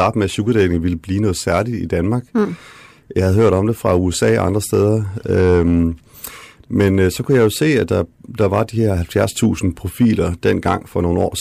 starte med, at dating ville blive noget særligt i Danmark. Mm. Jeg havde hørt om det fra USA og andre steder. Øhm, men øh, så kunne jeg jo se, at der, der var de her 70.000 profiler dengang for nogle år